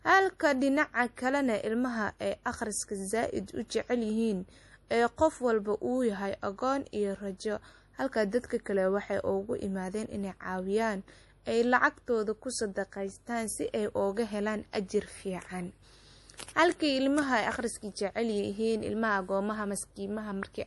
Halka dinca Kali ilmaha ee aqhariska saait u jaceelyahin ee Qoof walba oo yahay agoon iyo rajo, Halka dadkali waxay ugu imathen inay cawiyaan iyo lacagtotha kusadaqeysatan si ay ugahelan ajir fican halki ilmaha aqhariska jacelayahin imlaha agooma maskimaha marki